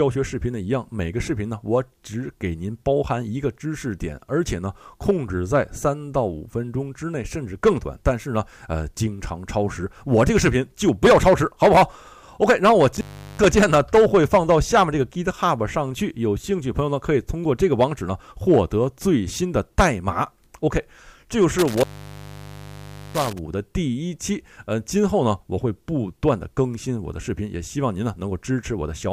教学视频的一样，每个视频呢，我只给您包含一个知识点，而且呢，控制在三到五分钟之内，甚至更短。但是呢，呃，经常超时，我这个视频就不要超时，好不好？OK，然后我今件呢，都会放到下面这个 GitHub 上去，有兴趣朋友呢，可以通过这个网址呢，获得最新的代码。OK。这就是五的第一期，呃，今后呢我会不断的更新我的视频，也希望您呢能够支持我的小